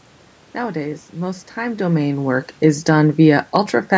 Nowadays, most time-domain work is done via ultrafast